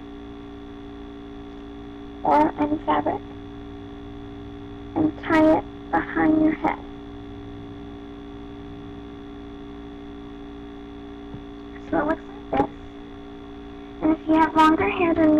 or any fabric and tie it behind it looks like this. And if you have longer hair than